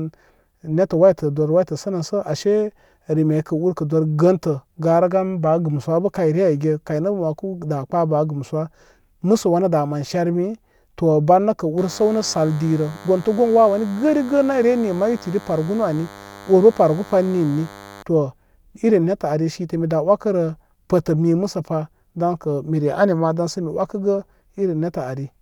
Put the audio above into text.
nettə wa yətə dor wayətə ashe rimi aykə urkə dor gəntə garə gan ba gumsuwa bə kayre ayge kaynə mə wəkə da kpə bagumsuwa masa wanu da man shermi to ban nəka ur səwnə sal dire gontə gon wawəni gərigə nayre ni mari wiriti bargunu ani ur bə pargu panni uni to irin nettə ari shite nri da wə kərə pətə mi məsəpa daŋkə mire ani ma daŋsə mi wə kəgə irin nettə ari.